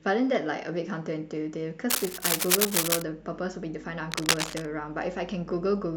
but then that like a bit counter intuitive cause if I google google the purpose will be to find google is still around but if I can google